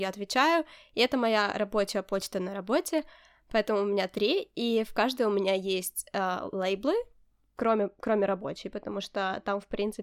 я отвечаю, и это моя рабочая почта на работе, поэтому у меня три, и в каждой у меня есть лейблы, кроме, кроме рабочей, потому что там, в принципе,